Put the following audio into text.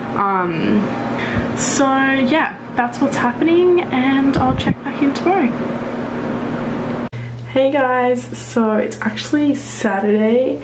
um, so yeah, that's what's happening and I'll check back in tomorrow. Hey guys, so it's actually Saturday.